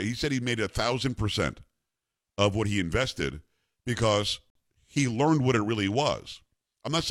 He said he made a thousand percent of what he invested because he learned what it really was. I'm not